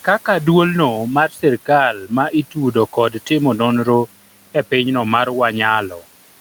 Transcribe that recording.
kaka duol no mar sirikal ma itudo kod timo nonro e pinyno mar Wanyalo